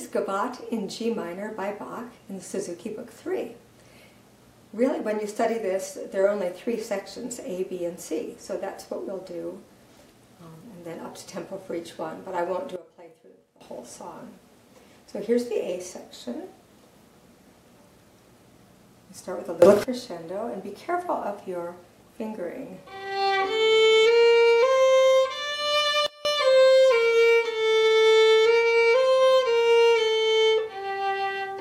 Gavotte in G minor by Bach in the Suzuki Book 3. Really, when you study this, there are only three sections, A, B, and C, so that's what we'll do, um, and then up to tempo for each one, but I won't do a playthrough of the whole song. So here's the A section. You start with a little crescendo, and be careful of your fingering.